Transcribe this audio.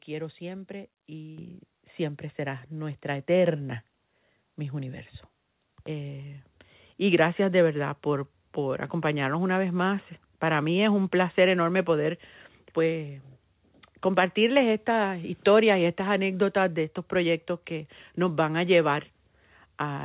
quiero siempre y siempre serás nuestra eterna mis Universo. Eh, y gracias de verdad por, por acompañarnos una vez más. Para mí es un placer enorme poder pues compartirles estas historias y estas anécdotas de estos proyectos que nos van a llevar al,